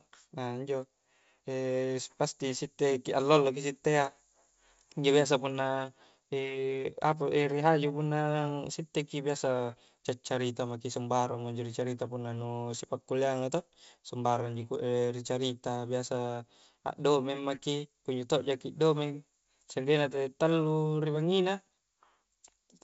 a injo pasti sitteki allo-allo ki sitte iya injo biasa punna apa ri haju punna sittekki, biasa ca'carita mkki sembarang mi injo ricarita punna sipakkulianga toh, sembarang ji ricararita biasa a domeng mki, kunjo todo jki domeng sanggenna tette tallu ri bangngina,